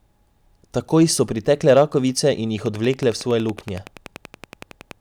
Takoj so pritekle rakovice in jih odvlekle v svoje luknje.